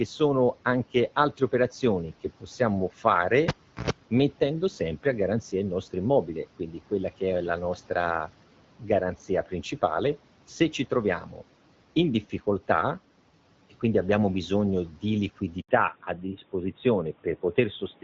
sono anche altre operazioni che possiamo fare mettendo sempre a garanzia il nostro immobile, quindi quella che è la nostra garanzia principale. Se ci troviamo in difficoltà e quindi abbiamo bisogno di liquidità a disposizione per poter